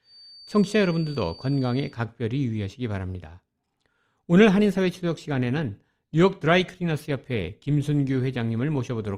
청취자 여러분들도 건강에 각별히 유의하시기 바랍니다. 오늘 한인사회 초대석 시간에는 뉴욕 드라이크리너스 협회 김순규 회장님을 모셔보도록